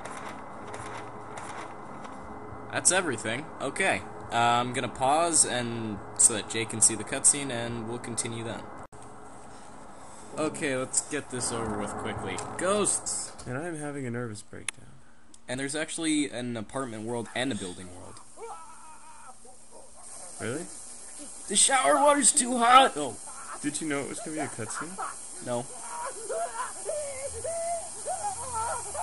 That's everything. Okay. Uh, I'm gonna pause and so that Jay can see the cutscene and we'll continue then. Okay, let's get this over with quickly. Ghosts! And I'm having a nervous breakdown. And there's actually an apartment world and a building world. Really? The shower water's too hot! Oh. Did you know it was gonna be a cutscene? No.